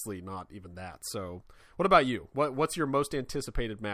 not even that. So, what about you? What what's your most anticipated match